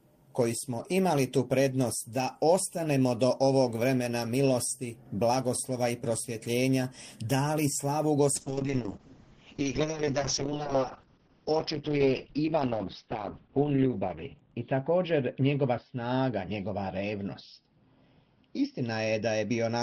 koji smo imali tu prednost da ostanemo do ovog vremena milosti, blagoslova i prosvjetljenja, dali slavu gospodinu i gledali da se u nama očituje Ivanov stav pun ljubavi i također njegova snaga, njegova revnost. Istina je da je bio